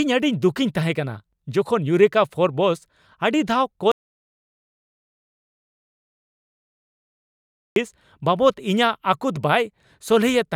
ᱤᱧ ᱟᱹᱰᱤᱧ ᱫᱩᱠᱤᱧ ᱛᱟᱦᱮᱸᱠᱟᱱᱟ ᱡᱚᱠᱷᱚᱱ ᱤᱭᱩᱨᱮᱠᱟ ᱯᱷᱳᱨᱵᱚᱥ ᱟᱹᱰᱤ ᱫᱷᱟᱣ ᱠᱚᱞ ᱥᱟᱨᱵᱷᱤᱥ ᱵᱟᱵᱚᱫ ᱤᱧᱟᱹᱜ ᱟᱹᱠᱩᱛ ᱵᱟᱭ ᱥᱚᱞᱦᱮᱭᱮᱫ